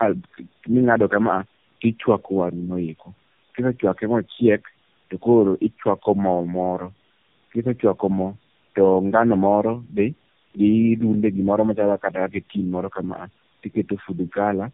ming'ado kama a, tichwako waru no eko. Kisechwake mochiek, to koro, ichwako moo moro. Kisechwako moo to ngano moro be, i runde e gimoro machalo kata kake e tin moro kama a tiketo food color